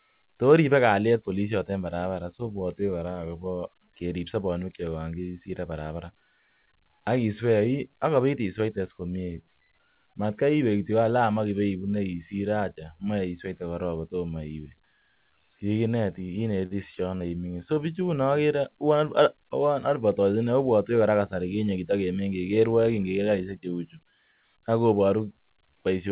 tos ribe kalyet polishot en barabara ibwotwen kora agopo kerib sobonwekyok yon kisire barabara iswe akobit isweite komie matkai iwee kityok lam isirote moe isweten korony kotomoi iwe kikinetis jono so bijuno agere uwon avataiseni ako ibwotwech kora kasarakinye che kikimengejen kerwoe kingeger karishek che uchuu koboru boishonik